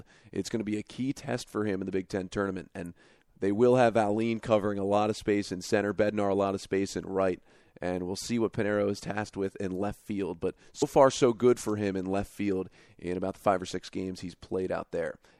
it's going to be a key test for him in the Big Ten tournament. And they will have Alleyne covering a lot of space in center, Bednar a lot of space in right. And we'll see what Pinero is tasked with in left field. But so far, so good for him in left field in about the five or six games he's played out there